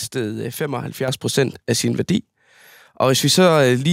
mistet øh, 75 procent af sin værdi. Og hvis vi så øh, lige